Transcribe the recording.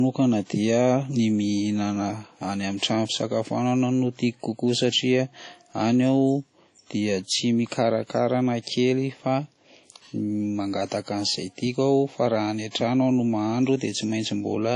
manokana dia ny mihinana any an-trano fisakafoanana no tiako kokoa satria any aho dia tsy mikarakara na kely fa mangataka izay tiako aho, fa raha any an-trano aho no mahandro dia tsy maintsy